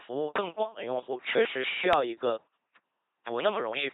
服务更广的用户，确实需要一个不那么容易